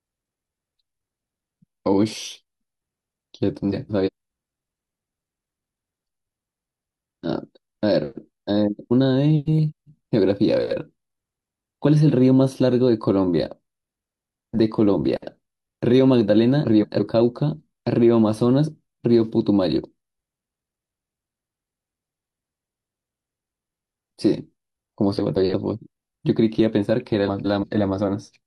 Uy, quieto, no sabía. Ah, a ver, eh, una de geografía, a ver. ¿Cuál es el río más largo de Colombia? de Colombia. Río Magdalena, Río Cauca, Río Amazonas, Río Putumayo. Sí, como sabía, what the fuck. Yo creí que iba a pensar que era el, Ama- el Amazonas.